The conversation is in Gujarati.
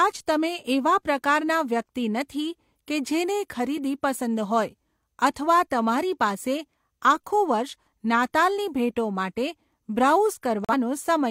તમે એવા પ્રકારના વ્યક્તિ નથી કે જેને ખરીદી પસંદ હોય, અથવા તમારી પાસે આખું વર્ષ નાતાલની ભેટો માટે બ્રાઉઝ કરવાનો સમય